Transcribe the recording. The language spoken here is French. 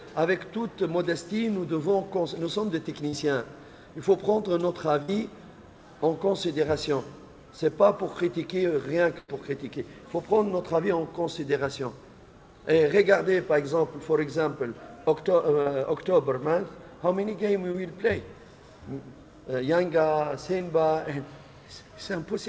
Avec toute modestie, nous devons, nous sommes des techniciens. Il faut prendre notre avis en considération. n'est pas pour critiquer, rien que pour critiquer. Il faut prendre notre avis en considération. Et regardez, par exemple, for example, octobre, euh, october month, how many games we will play? Euh, Yanga, Simba, c'est impossible,